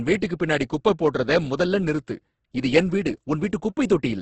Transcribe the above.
வீட்டுக்கு பின்னாடி குப்பை போடுறத மொதல்ல நிறுத்து. இது என் வீடு, உன் வீட்டு குப்பைத் தொட்டி